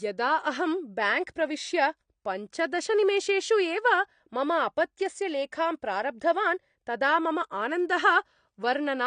यदा अहं ब्याङ्क् प्रविश्य पञ्चदश निमेषेषु एव मम अपत्यस्य लेखां प्रारब्धवान् तदा मम आनन्दः